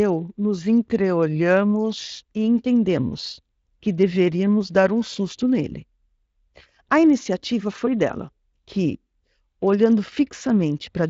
eu nos entreolhamos e entendemos que deveríamos dar um susto nele. A iniciativa foi dela, que, olhando fixamente para